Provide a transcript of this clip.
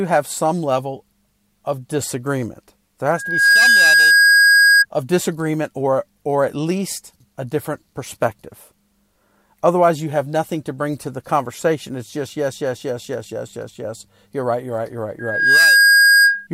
have some level of disagreement. There has to be some level of disagreement or, or at least a different perspective. Otherwise, you have nothing to bring to the conversation. It's just yes, yes, yes, yes, yes, yes, yes. You're right, you're right, you're right, you're right, you're right. You